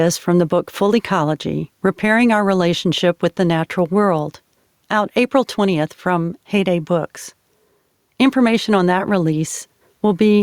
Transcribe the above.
from the book Full Ecology Repairing Our Relationship with the Natural World, out April 20th from Heyday Books. Information on that release will be